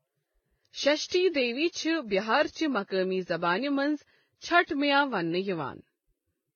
شَشٹھی دیوی چُھ بِہار چہِ مُقٲمی زَبٲنہِ منٛز چھٹ مٔیا ونٛنہٕ یِوان۔